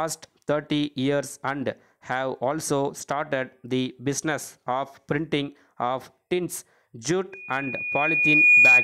past 30 years and have also started the business of printing of tins, jute and polythene bags,